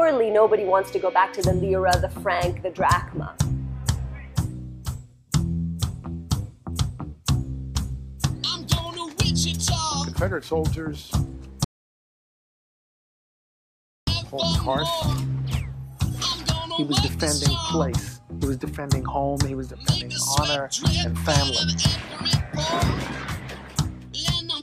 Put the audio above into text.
nobody wants to go back to the lira, the franc, the drachma. Confederate soldiers hearth. He was defending place. He was defending home. He was defending honor and family.